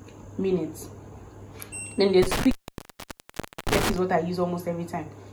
minutes then there's what i use almost every time